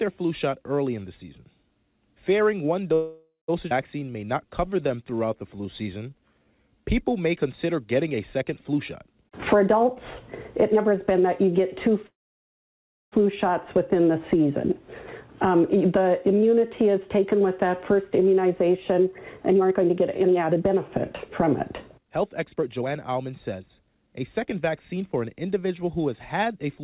their flu shot early in the season. Fearing one dosage vaccine may not cover them throughout the flu season, people may consider getting a second flu shot. For adults, it never has been that you get two flu shots within the season. Um, the immunity is taken with that first immunization, and you aren't going to get any added benefit from it. Health expert Joanne Alman says a second vaccine for an individual who has had a flu